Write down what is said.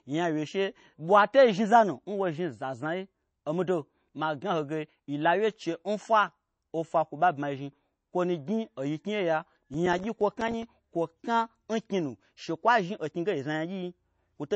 nya wyeshe, ɓwatei zhni zanu n wo zhni znaznai. Omi do magnaho ge yila wyeche n fwa ofwa kwo ɓa bmayizhni kwonu gnyi oyi knyiye. ya nyagyi nkwo knanyi kwo kna n knyinu shekwo'a zhni oknyi ge yi zna nyagyi nyi wo to